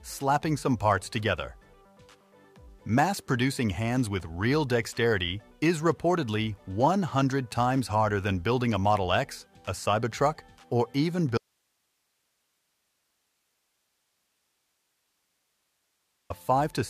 slapping some parts together. Mass-producing hands with real dexterity is reportedly 100 times harder than building a Model X, a Cybertruck, or even building a $5 to